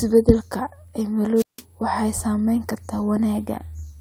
Isbeddelka cimiladu waxay saameyn kartaa wanaagga.